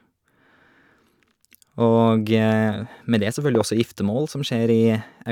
Og med det så følger jo også giftemål som skjer i